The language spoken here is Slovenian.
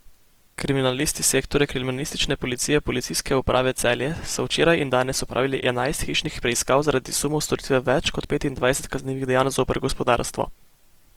Kriminalisti Sektorja kriminalistične policije Policijske uprave Celje so včeraj in danes opravili enajst hišnih preiskav zaradi sumov storitve več kot petindvajsetih kaznivih dejanj zoper gospodarstvo.